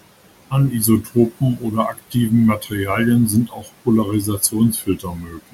anisotropen oder aktiven Materialien sind auch Polarisationsfilter möglich.